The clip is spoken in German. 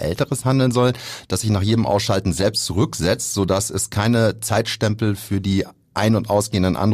älteres handeln soll, das sich nach jedem Ausschalten selbst zurücksetzt, sodass es keine Zeitstempel für die ein- und ausgehenden